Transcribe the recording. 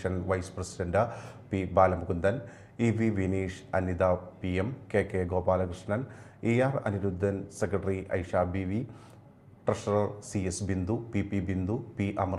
vice president P Balamukundan E e V Vineesh Anitha P M K K Gopalakrishnan E e R Aniruddhan secretary Aisha B V treasurer C S Bindu P P Bindu P